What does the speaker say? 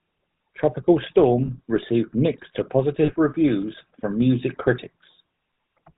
"Tropical Storm" received mixed to positive reviews from music critics.